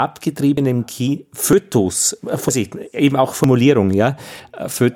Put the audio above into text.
abgetriebenen Ki Fötus, äh, Vorsicht, eben auch Formulierung, ja, äh,